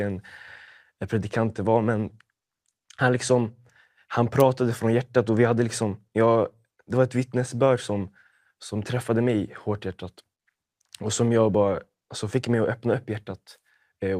vilken eh, predikant det var, men han liksom han pratade från hjärtat och vi hade liksom, jag, det var ett vittnesbörd som, som träffade mig hårt i hjärtat. Och som jag bara, alltså fick mig att öppna upp hjärtat eh,